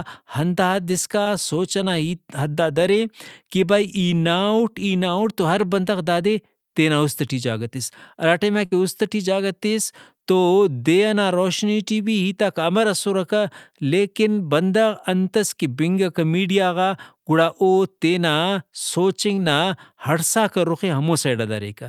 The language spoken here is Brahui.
ہندا حد اسکا سوچ ئنا ہیت حدا درے کہ بھئی ای نا اُٹ ای نا اُٹ تو ہر بندغ دادے تینا اُست ٹی جاگہ تس۔ ہراٹائما کہ اُست ٹی جاگہ تس تو دے ئنا روشنی ٹی بھی ہیتاک ہمر اسرکہ لیکن بندغ انتس کہ بنگکہ میڈیا غا گڑا او تینا سوچنگ نا ہڑساکہ رُخے ہمو سیڈا دریکہ